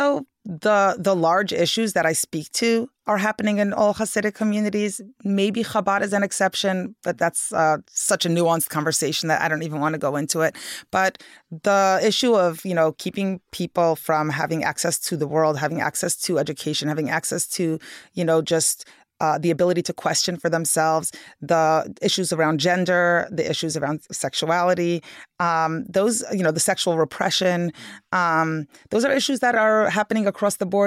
though, the the large issues that I speak to are happening in all Hasidic communities. Maybe Chabad is an exception, but that's uh, such a nuanced conversation that I don't even want to go into it. But the issue of you know keeping people from having access to the world, having access to education, having access to you know just uh, the ability to question for themselves, the issues around gender, the issues around sexuality, um, those, you know, the sexual repression. Um, those are issues that are happening across the board